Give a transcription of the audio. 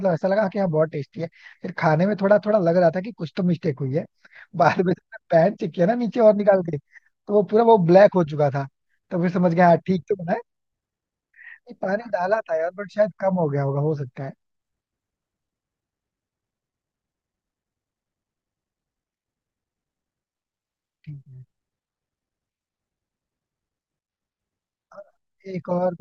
मतलब ऐसा लगा कि हाँ बहुत टेस्टी है फिर खाने में थोड़ा थोड़ा लग रहा था कि कुछ तो मिस्टेक हुई है बाद में पैन चेक किया ना नीचे और निकाल के तो वो पूरा वो ब्लैक हो चुका था तो फिर समझ गया हाँ ठीक तो बना है नहीं, पानी डाला था यार बट शायद कम हो गया होगा हो सकता है ठीक है एक और